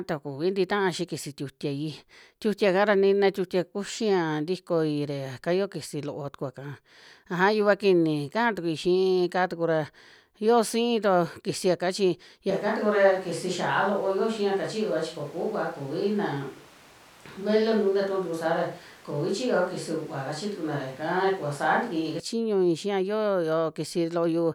ta kuvi ti'taa xii kisi tiutiai, tiutia'ka ra nina tiutia kuxin'a ntikoi ra yaka yoo kisi loo tukuaka, aja yuva kiini kaa tukui xiika tuku ra, yio siin tua kisia'ka chi yaka tuku ra kisi xiaa loo yo xiaka chiyoa chi ko ku u'va, kuvi na velontu nta tu'u tuku saa ra kuvi chiyoa kusi u'va kachi tukuna ra yakaa kuva saa tikii kachiñui xia, yoo yo kisi looyu